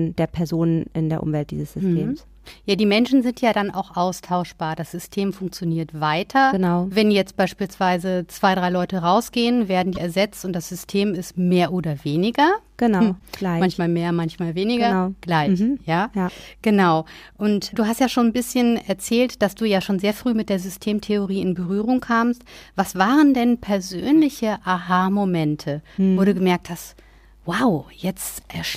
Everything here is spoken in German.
der Personen in der Umwelt dieses mhm. Systems. Ja, die Menschen sind ja dann auch austauschbar. Das System funktioniert weiter. Genau. Wenn jetzt beispielsweise zwei, drei Leute rausgehen, werden die ersetzt und das System ist mehr oder weniger. Genau, hm. gleich. Manchmal mehr, manchmal weniger. Genau. Gleich, mhm. ja? ja. Genau. Und du hast ja schon ein bisschen erzählt, dass du ja schon sehr früh mit der Systemtheorie in Berührung kamst. Was waren denn persönliche Aha-Momente, hm. wo mhm. du gemerkt hast, wow, jetzt